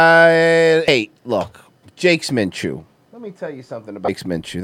Uh, hey, look, Jake's Minchu. Let me tell you something about Jake's Minchu.